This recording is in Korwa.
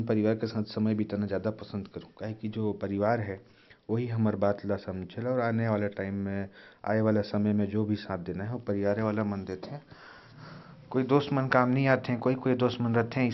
परिवार के साथ समय बिताना ज्यादा अच्छा लगता है और मन को शांति मिलती है। क्या है, दोस्त कभीकाम नहीं आते, कुछ दोस्त हैं जो